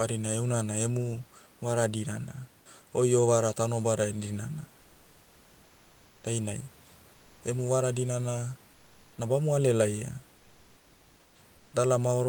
Badina heuna na emu, vara dinana. Oi ovara tanobadai dinana. Dainai, emu vara dinana, na bamoale laia. Dala